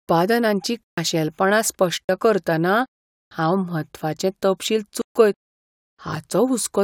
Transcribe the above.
उत्पादनाचीं खाशेलपणां स्पश्ट करतना हांव म्हत्वाचे तपशील चुकयत हाचो हुसको